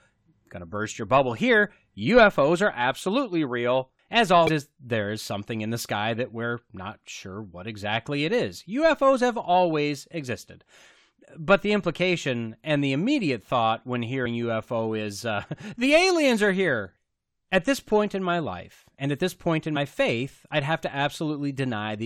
going to burst your bubble here. UFOs are absolutely real, as all is there is something in the sky that we're not sure what exactly it is. UFOs have always existed but the implication and the immediate thought when hearing UFO is uh, the aliens are here. At this point in my life, and at this point in my faith, I'd have to absolutely deny the